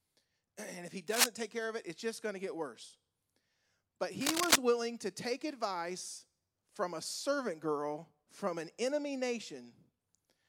And if he doesn't take care of it, it's just going to get worse. But he was willing to take advice from a servant girl from an enemy nation.